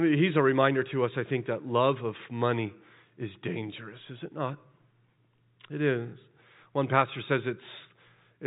mean, he's a reminder to us, I think, that love of money is dangerous, is it not? It is. One pastor says it's,